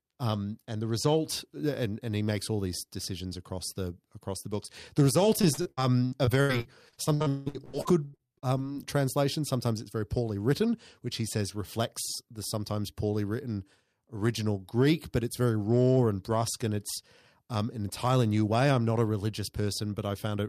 Um, and the result, uh, and, and he makes all these decisions across the across the books. The result is um, a very sometimes really awkward um, translation. Sometimes it's very poorly written, which he says reflects the sometimes poorly written original Greek. But it's very raw and brusque, and it's um, an entirely new way. I'm not a religious person, but I found it